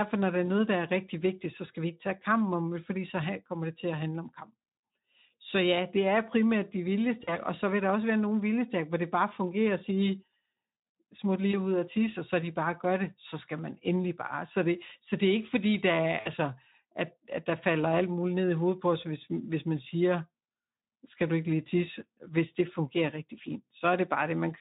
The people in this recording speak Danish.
derfor, når der er noget, der er rigtig vigtigt, så skal vi ikke tage kampen om det, fordi så kommer det til at handle om kamp. Så ja, det er primært de viljestærke, og så vil der også være nogle viljestærke, hvor det bare fungerer at sige, smut lige ud af tisse, og så de bare gør det, så skal man endelig bare. Så det, så det er ikke fordi, der er, altså, at, at der falder alt muligt ned i hovedet på os, hvis, hvis man siger, skal du ikke lige tisse, hvis det fungerer rigtig fint. Så er det bare det, man